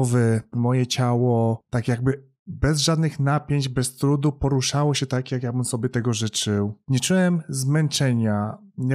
moje ciało tak jakby bez żadnych napięć, bez trudu poruszało się tak, jak ja bym sobie tego życzył. Nie czułem zmęczenia, nie